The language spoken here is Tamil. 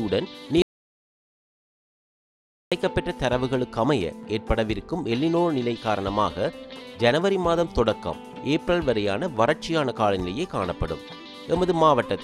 கிடைக்கப்பெற்ற தரவுகளுக்கு அமைய ஏற்படவிருக்கும் எல்லினோ நிலை காரணமாக ஜனவரி மாதம் தொடக்கம் ஏப்ரல் வரையான வறட்சியான காலநிலையே காணப்படும் எமது மாவட்டத்தை